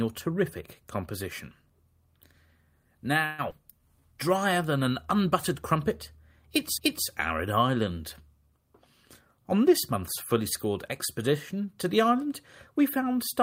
your terrific composition. Now, drier than an unbuttered crumpet, it's Arid Island. On this month's fully scored expedition to the island, we found staff